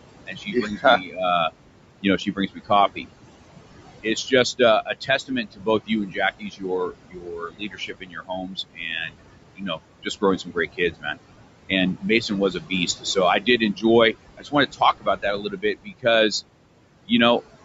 And she brings me uh, you know, she brings me coffee. It's just uh, a testament to both you and Jackie's your your leadership in your homes, and you know, just growing some great kids, man. And Mason was a beast, so I did enjoy. I just want to talk about that a little bit because, you know,